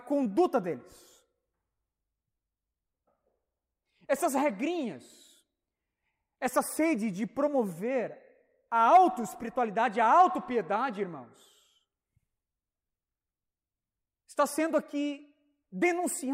conduta deles. Essas regrinhas, essa sede de promover a autoespiritualidade, espiritualidade a auto-piedade, irmãos, está sendo aqui denunciada